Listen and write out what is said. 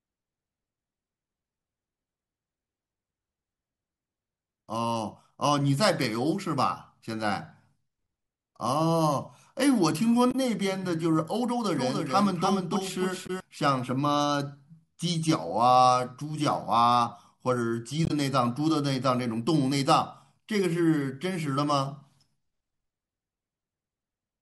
哦哦，你在北欧是吧？现在。哦，哎，我听说那边的就是欧洲的人，他们都不吃像什么鸡脚啊、猪脚啊，或者是鸡的内脏、猪的内脏这种动物内脏，这个是真实的吗？